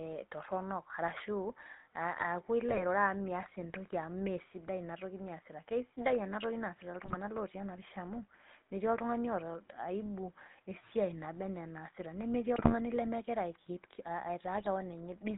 torono arashu, aaku ilo airura amu mias etoki amu, mee sidai ina toki niasita. Kesidai ena toki naasita iltunganak otii ena pisha amu, metii oltungani oota aibu esiai naba enaa enaasita nemetii oltungani lemegira ai keep aitaa kewon enye busy